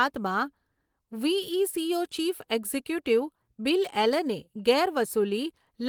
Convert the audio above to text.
સાતમાં, VECO chief executive Bill એલને ગેરવસૂલી,